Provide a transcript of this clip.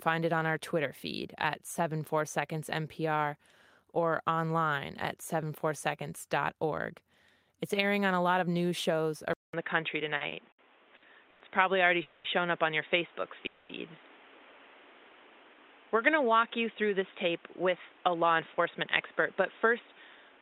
find it on our Twitter feed at 74 Seconds MPR or online at 74seconds.org. It's airing on a lot of news shows around the country tonight. It's probably already shown up on your Facebook feed. We're going to walk you through this tape with a law enforcement expert, but first, we think it's important that